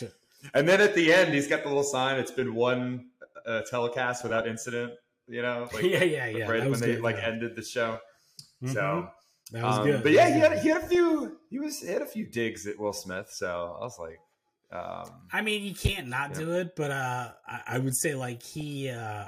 and then at the end, he's got the little sign. It's been one uh, telecast without incident. You know, like, yeah, yeah, yeah. Right when they like ended the show, mm-hmm. so. That was um, good. But yeah, he had, he had a few. He was he had a few digs at Will Smith, so I was like, um, I mean, you can't not do it, but uh, I, I, would say like he, uh,